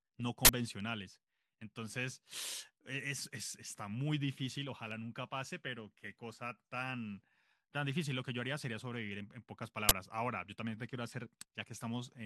no convencionales. Entonces, e, es, es- está muy difícil, ojalá nunca pase, pero qué cosa tan tan difícil. Lo que yo haría sería sobrevivir en, en pocas palabras. Ahora, yo también te quiero hacer, ya que estamos en,